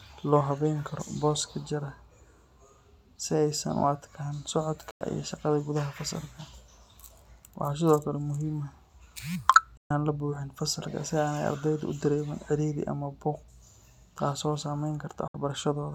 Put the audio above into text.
loo haween karo booska jiraa si Eysan u adkaanin socodka iyo shaqadha gudhaha kasocoto waxa sidokle muhiim ah inan labuxiin fasalko si Eysan ey na ardeyda u dareemin ciiriri ama buuq kaaso sameen karto wax barashaadoda